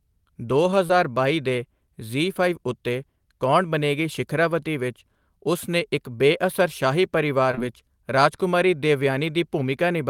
ਦੋ ਹਜ਼ਾਰ ਬਾਈ ਦੇ ਜ਼ੀ ਫਾਇਵ ਉੱਤੇ ਕੌਣ ਬਨੇਗੀ ਸ਼ਿਖਰਾਵਤੀ ਵਿੱਚ ਉਸ ਨੇ ਇੱਕ ਬੇਅਸਰ ਸ਼ਾਹੀ ਪਰਿਵਾਰ ਵਿੱਚ ਰਾਜਕੁਮਾਰੀ ਦੇਵਯਾਨੀ ਦੀ ਭੂਮਿਕਾ